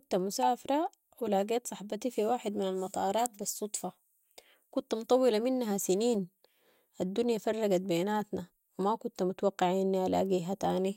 مسافرة و لاقيت صاحبتي في واحد من المطارات بالصدفه، كنت مطولة منها سنيين، الدنيا فرقت بيناتنا و ما كنت متوقعة اني الاقيها تاني.